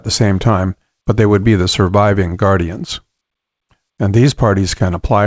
the same time, but they would be the surviving guardians. And these parties can apply